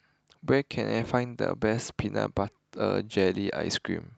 where can I find the best Peanut Butter Jelly Ice cream